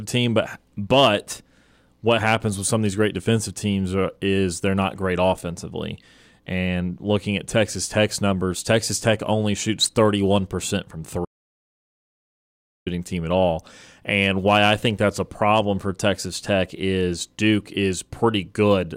team, but but what happens with some of these great defensive teams are, is they're not great offensively. And looking at Texas Tech's numbers, Texas Tech only shoots 31% from three. shooting team at all. And why I think that's a problem for Texas Tech is Duke is pretty good